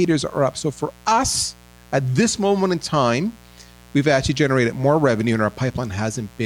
are up. So for us at this moment in time, we've actually generated more revenue and our pipeline hasn't